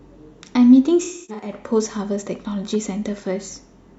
I Am meeting Sierra At Post Harvest Technology Centre First